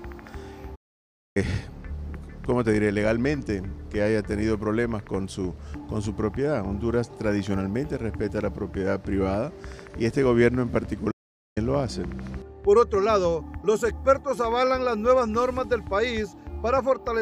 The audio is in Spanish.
¿cómo te diré?, legalmente que haya tenido problemas con su, con su propiedad. Honduras tradicionalmente respeta la propiedad privada y este gobierno en particular lo hace. Por otro lado, los expertos avalan las nuevas normas del país para fortalecer